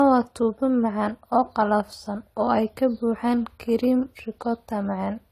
waa tubo macmacaan oo qallafsan oo ay ka buuxaan kareem ricotta macaan.